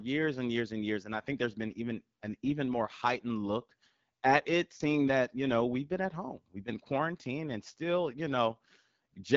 years and years and years. And I think there's been even an even more heightened look at it, seeing that you know we've been at home, we've been quarantined, and still you know